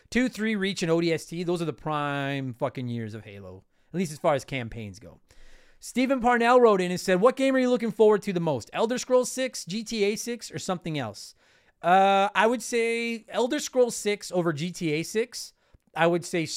2, 3, Reach, and ODST, those are the prime fucking years of Halo, at least as far as campaigns go. Stephen Parnell wrote in and said, What game are you looking forward to the most? Elder Scrolls 6, GTA 6, or something else? Uh, I would say Elder Scrolls 6 over GTA 6. I would say